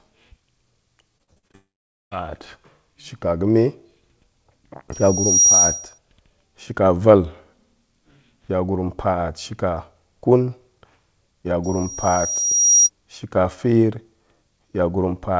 paat shika ga̱me, yagurum paat shika vel, yagurum paat shika ƙun, yagurum paat shika feer, yagurum paat